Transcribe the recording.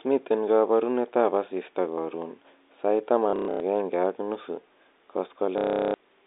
miten koborunet ab asista korun sait taman ak agenge ak nusu koskolen